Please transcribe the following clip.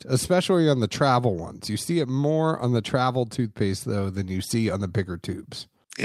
especially on the travel ones. You see it more on the travel toothpaste though than you see on the bigger tubes.